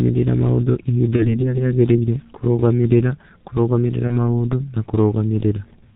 maũndũ ihinda rĩrĩa rĩagĩrĩire, kũrũgamĩrĩra, kũrũgamĩrĩra maũndũ, na kũrũgamĩrĩra.